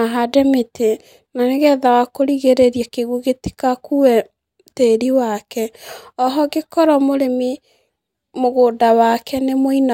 ahande mĩtĩ na nĩ getha wa kũrigĩrĩria kĩguũ gĩtigakue tĩri wake. Oho angĩkorwo mũrĩmi mũgũnda wake nĩ mũinamu,